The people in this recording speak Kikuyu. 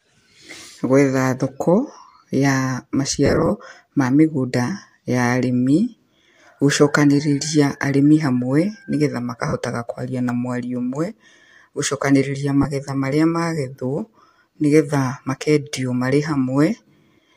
Gwetha thoko, ya maciaro ma mĩgũnda ya arĩmi, gũcokanĩrĩria arĩmi hamwe nĩgetha makahotaga kwaria na mwario ũmwe. Gũcokanĩrĩria magetha marĩa magethwo nĩgetha makendio marĩ hamwe.